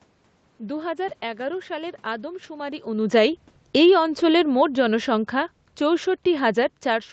দুহাজার এগারো সালের আদমশুমারি অনুযায়ী এই অঞ্চলের মোট জনসংখ্যা চৌষট্টি হাজার, চারশো